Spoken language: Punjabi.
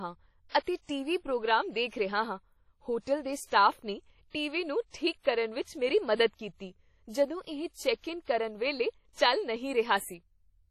ਹਾਂ ਅਤੇ ਟੀ.ਵੀ. ਪ੍ਰੋਗਰਾਮ ਦੇਖ ਰਿਹਾ ਹਾਂ ਹੋਟਲ ਦੇ ਸਟਾਫ ਨੇ ਟੀ.ਵੀ. ਨੂੰ ਠੀਕ ਕਰਨ ਵਿੱਚ ਮੇਰੀ ਮਦਦ ਕੀਤੀ ਜਦੋਂ ਇਹ ਚੈੱਕ ਇਨ ਕਰਨ ਵੇਲੇ ਚੱਲ ਨਹੀਂ ਰਿਹਾ ਸੀ